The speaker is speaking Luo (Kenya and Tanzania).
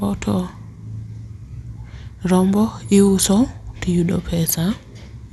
to rombo iuso tiyudo pesa.